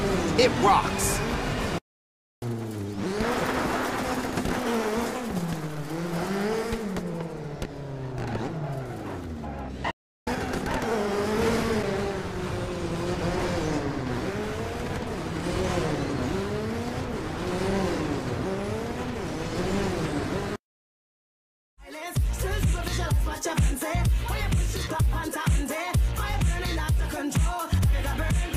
It rocks. Watch up and say